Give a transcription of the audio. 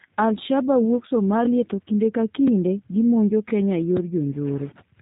Al-Shaba wuok Somalia to kinde ka kinde gi monjo Kenya ei yor jonjore